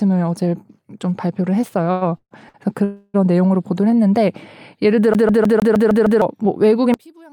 어제 좀 발표를 했어요. 그래서 그런 내용으로 보도를 했는데 예를 들어 뭐 외국인 피부양자나 여태까진